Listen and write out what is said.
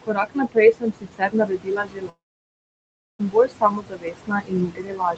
Korak naprej sem sicer naredila že bolj samozavestna in mi gre lažje.